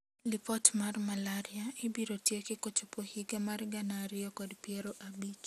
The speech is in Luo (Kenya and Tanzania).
Lipot mar malaria ibiro tieki kochopo higa mar gana ariyo kod piero abich